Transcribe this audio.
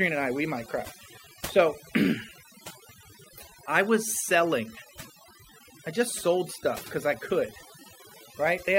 and I, we might cry. So I was selling. I just sold stuff because I could. Right? They